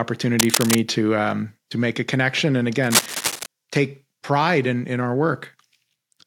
opportunity for me to, um, to make a connection. And again, take pride in in our work.